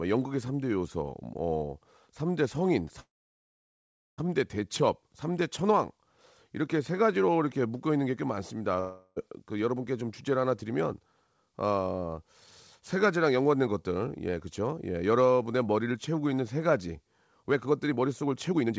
뭐 연극의 3대 요소, 뭐 3대 성인, 3대 대첩, 3대 천왕 이렇게 세 가지로 이렇게 묶여 있는 게 꽤 많습니다. 그 여러분께 좀 주제를 하나 드리면 어, 세 가지랑 연관된 것들, 예, 그렇죠. 예, 여러분의 머리를 채우고 있는 세 가지. 왜 그것들이 머릿속을 채우고 있는지